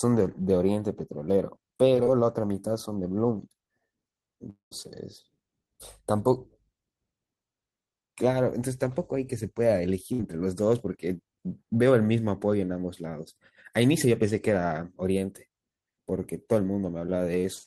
son de, de Oriente Petrolero, pero la otra mitad son de Blooming. Entonces, tampoco, claro, entonces tampoco hay que se pueda elegir entre los dos porque veo el mismo apoyo en ambos lados. A inicio yo pensé que era Oriente, porque todo el mundo me hablaba de eso,